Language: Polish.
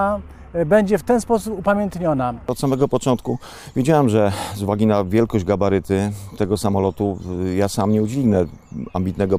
e, będzie w ten sposób upamiętniona. Od samego początku wiedziałem, że z uwagi na wielkość gabaryty tego samolotu ja sam nie udźwignę ambitnego